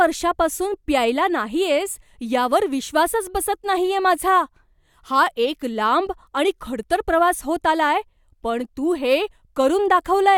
वर्षापासून प्यायला नाहीयेस यावर विश्वासच बसत नाहीये माझा! हा एक लांब आणि खडतर प्रवास होत आलाय, पण तू हे करून दाखवलंयस!